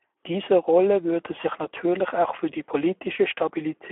Diese Rolle würde sich natürlich auch auf die politische Stabilität